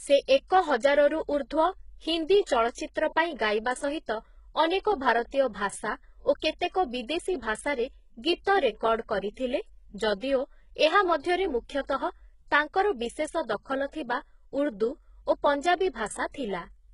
ସେ ଏକ ହଜାରରୁ ଉର୍ଦ୍ଧ୍ୱ ହିନ୍ଦୀ ଚଳଚ୍ଚିତ୍ର ପାଇଁ ଗାଇବା ସହିତ ଅନେକ ଭାରତୀୟ ଭାଷା ଓ କେତେକ ବିଦେଶୀ ଭାଷାରେ ଗୀତ ରେକର୍ଡ଼ କରିଥିଲେ, ଯଦିଓ ଏହା ମଧ୍ୟରେ ମୁଖ୍ୟତଃ ତାଙ୍କର ବିଶେଷ ଦଖଲ ଥିବା ଉର୍ଦ୍ଦୁ ଓ ପଞ୍ଜାବୀ ଭାଷା ଥିଲା ।